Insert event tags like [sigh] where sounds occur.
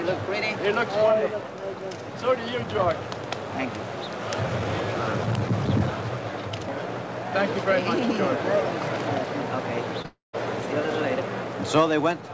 look pretty? It looks wonderful. So do you, George. Thank you. Thank you very much, George. [laughs] okay. See others later. And so they went